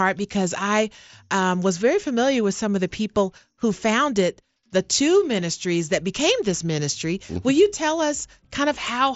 heart because I um, was very familiar with some of the people who founded the two ministries that became this ministry. Mm-hmm. Will you tell us kind of how